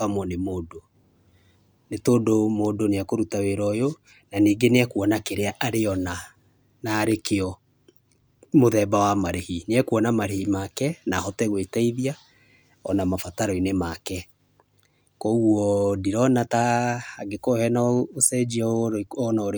gũkamwo nĩ mũndũ, nĩ tondũ mũndũ nĩ akũruta wĩra ũyũ na ningĩ nĩ ekwona kĩrĩa arĩ ona na rĩkĩo mũthemba wa marĩhi, nĩ ekwona marĩhi make na ahote gwĩteithia ona mabataro-inĩ make, kwoguo ndirona ta hangĩkorwo hena ũcenjio ona